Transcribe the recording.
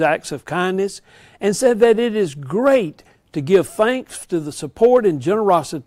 acts of kindness and said that it is great to give thanks to the support and generosity